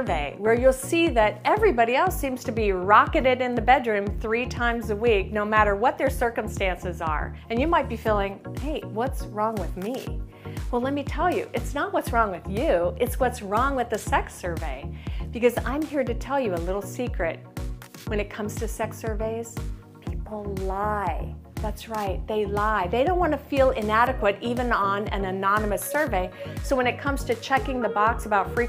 survey where you'll see that everybody else seems to be rocketed in the bedroom three times a week, no matter what their circumstances are. And you might be feeling, hey, what's wrong with me? Well, let me tell you, it's not what's wrong with you, it's what's wrong with the sex survey. Because I'm here to tell you a little secret. When it comes to sex surveys, people lie. That's right, they lie. They don't want to feel inadequate even on an anonymous survey. So when it comes to checking the box about